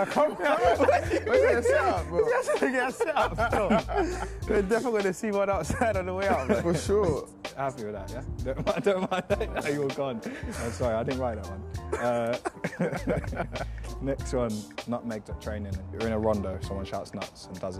come on. We're gonna set up, bro. Just gonna get set up, bro. We're definitely gonna see one outside on the way out. Bro. For sure. Happy with that, yeah? Don't mind, don't mind that. you're gone. I'm sorry, I didn't write that one. Uh, Next one, nutmeg at training. You're in a rondo, someone shouts nuts and does